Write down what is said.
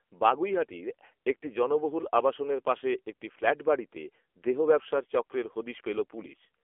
বাগুইআটির একটি জনবহুল আবাসনের পাশে একটি ফ্ল্যাটবাড়িতে দেহব্যবসার চক্রের হদিস পেল পুলিশ